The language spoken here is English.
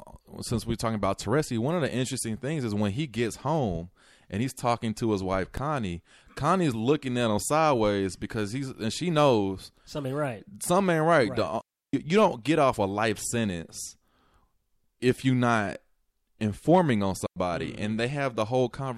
uh, since we're talking about Teresi, one of the interesting things is when he gets home and he's talking to his wife Connie. Connie's looking at him sideways because he's and she knows something right. Something right. right. The, uh, you don't get off a life sentence if you're not informing on somebody mm-hmm. and they have the whole